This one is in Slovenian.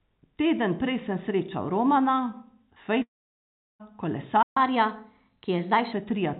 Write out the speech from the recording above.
Teden prej sem srečal Romana, fejst kolesarja, ki je zdaj še